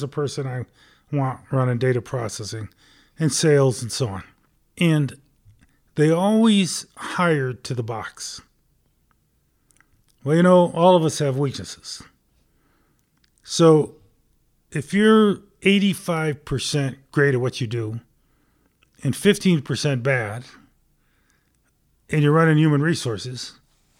a person I want running data processing and sales and so on. And they always hired to the box. Well, you know, all of us have weaknesses. So if you're 85% great at what you do and 15% bad, and you're running human resources,